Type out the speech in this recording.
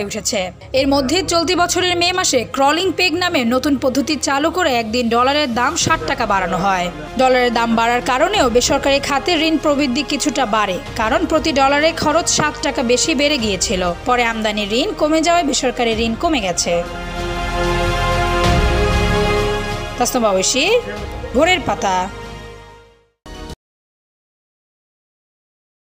উঠেছে এর মধ্যে চলতি বছরের মে মাসে ক্রলিং পেগ নামে নতুন পদ্ধতি চালু করে একদিন ডলারের দাম ষাট টাকা বাড়ানো হয় ডলারের দাম বাড়ার কারণেও বেসরকারি খাতে ঋণ প্রবৃদ্ধি কিছুটা বাড়ে কারণ প্রতি ডলারে খরচ সাত টাকা বেশি বেড়ে গিয়েছিল পরে আমদানি ঋণ কমে যাওয়ায় বেসরকারি ঋণ কমে গেছে তাস্তমা ভোরের পাতা